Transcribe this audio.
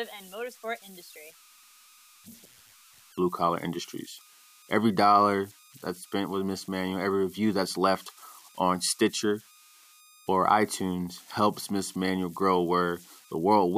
and motorsport industry. Blue collar industries. Every dollar that's spent with Miss Manual, every review that's left on Stitcher or iTunes helps Miss Manual grow where the world